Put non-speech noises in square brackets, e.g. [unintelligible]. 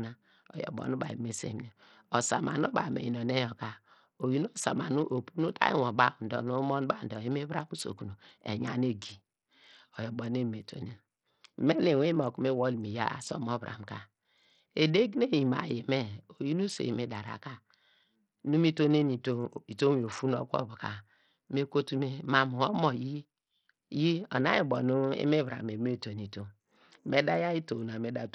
oyor banu baw eva me semine osama nu baw me yi nor ne yor ka oyin osama nu opine utainy nwor baw dor nu umon baw dor nu imivuram usokum eyan egi, oyor ubo nu eni me tonne me nu inwenme okunu me wol miya [unintelligible] omovuram ka edegne imo ayi me oyin uswein nu mi dara ka nu mi tonne itow, itow yor ofuun oku ovu buka me kotu me mam mu omo yi, yi ona ubo nu imiviram eva me tonne itow, me da yaw itow na me